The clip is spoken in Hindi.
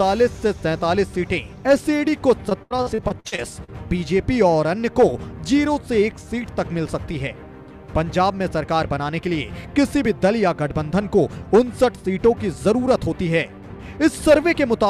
उनतालीस से सैतालीस सीटें एसएडी को 17 से बीजेपी और अन्य को जीरो से एक सीट तक मिल सकती है पंजाब में सरकार बनाने के लिए किसी भी दल या गठबंधन को उनसठ सीटों की जरूरत होती है इस सर्वे के